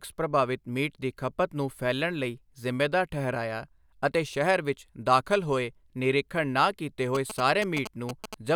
ਪ੍ਰਭਾਵਿਤ ਮੀਟ ਦੀ ਖਪਤ ਨੂੰ ਫੈਲਣ ਲਈ ਜ਼ਿੰਮੇਵਾਰ ਠਹਿਰਾਇਆ ਅਤੇ ਸ਼ਹਿਰ ਵਿੱਚ ਦਾਖਲ ਹੋਏ ਨਿਰੀਖਣ ਨਾ ਕੀਤੇ ਹੋਏ ਸਾਰੇ ਮੀਟ ਨੂੰ